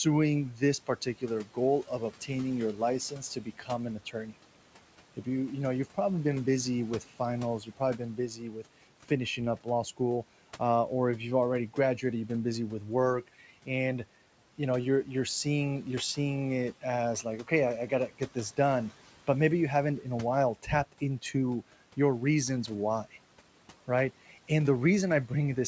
pursuing this particular goal of obtaining your license to become an attorney if you you know you've probably been busy with finals you've probably been busy with finishing up law school uh, or if you've already graduated you've been busy with work and you know you're you're seeing you're seeing it as like okay I, I, gotta get this done but maybe you haven't in a while tapped into your reasons why right and the reason i bring this